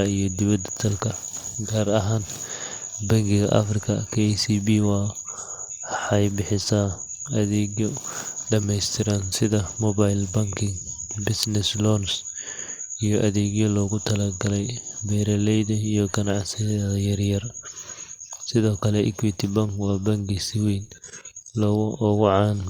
iyo dibadda dalka, gaar ahaan Bariga Afrika. KCB waxay bixisaa adeegyo dhameystiran sida mobile banking, business loans iyo adeegyo loogu talagalay beeraleyda iyo ganacsiyada yaryar. Sidoo kale, Equity Bank waa bangi si weyn ugu caan